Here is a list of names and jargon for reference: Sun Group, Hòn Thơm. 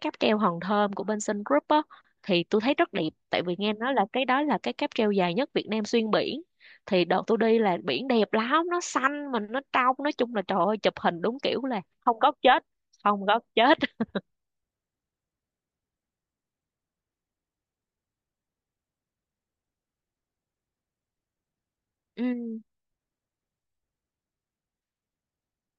cáp treo Hòn Thơm của bên Sun Group á thì tôi thấy rất đẹp tại vì nghe nói là cái đó là cái cáp treo dài nhất Việt Nam xuyên biển thì đợt tôi đi là biển đẹp lắm nó xanh mà nó trong nói chung là trời ơi chụp hình đúng kiểu là không góc chết không góc chết ừ,